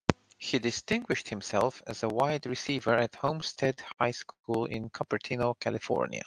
He distinguished himself as a wide receiver at Homestead High School in Cupertino, California.